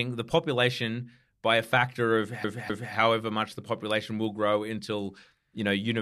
the population by a factor of however much the population will grow until you know universe